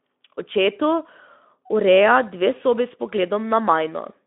Očetu ureja dve sobi s pogledom na Majno.